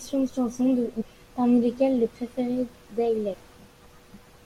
de chansons de parmi lesquelles les préférées d'Hayley.